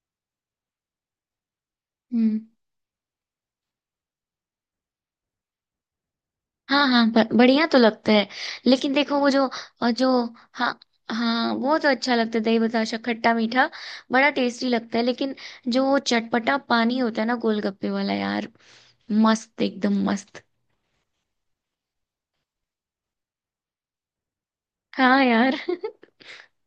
हम्म हाँ हाँ ब- बढ़िया तो लगता है लेकिन देखो वो जो और जो हाँ हाँ वो तो अच्छा लगता है दही बताशा खट्टा मीठा बड़ा टेस्टी लगता है लेकिन जो वो चटपटा पानी होता है ना गोलगप्पे वाला यार मस्त एकदम मस्त हाँ यार